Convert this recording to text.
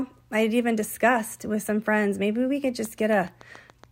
I'd even discussed with some friends, maybe we could just get a